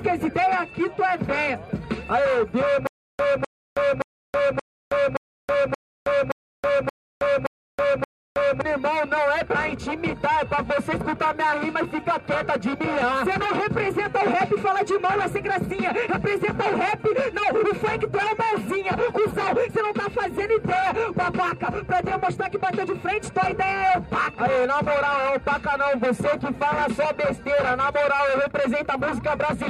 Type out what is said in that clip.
que as ideias é aqui tu é véia. Aê, demorou, irmão? Não é pra intimidar É pra você escutar minha rima e ficar quieta, mirar Cê não representa o rap, fala de mal sem gracinha Representa o rap, não, o funk tu é mãozinha Cusão, cê não tá fazendo ideia babaca Pra demonstrar que bateu de frente, tua ideia é opaca Aí, na moral, é opaca não, você que fala só besteira Na moral, eu represento a música brasileira